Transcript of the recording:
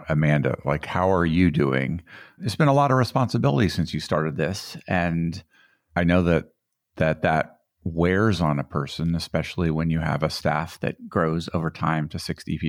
Amanda. Like, how are you doing? It's been a lot of responsibility since you started this, and I know that that that wears on a person, especially when you have a staff that grows over time to sixty